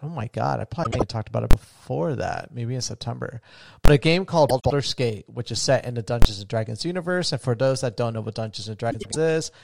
Oh my god, I probably even talked about it before that, maybe in September. But a game called Baldur's Gate, which is set in the Dungeons and Dragons universe. And for those that don't know what Dungeons and Dragons is,